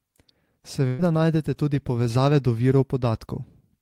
Seveda najdete tudi povezave do virov podatkov.